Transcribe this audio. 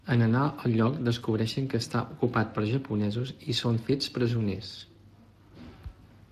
En anar al lloc descobreixen que està ocupat per japonesos i són fets presoners.